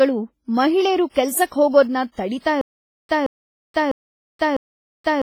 ಮಹಿಳೇರು ಕೆಲ್ಸಕ್ ಹೋಗೋದ್ನ ತಡೀತಾ